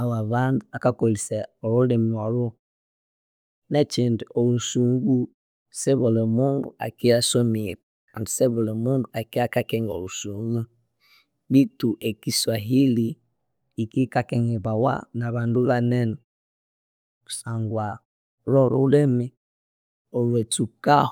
awabandu akakolhesaya olhulhimi olho. Nekyindi olhusungu sibulimundu akiyasomire sibulimundu akiyakakenga olhusungu bitu ekiswahili yikikakengebawa nabandu banene kusangwa lholhulhimi olwatsukahu